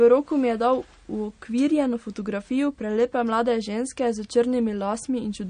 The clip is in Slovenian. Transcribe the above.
roko mi je dal uokvirjeno fotografijo prelepe mlade ženske s črnimi lasmi in